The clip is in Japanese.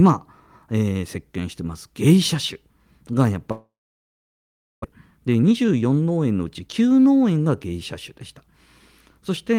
今、えー、席巻してます芸者種がやっぱで24農園のうち9農園が芸者種でした。そして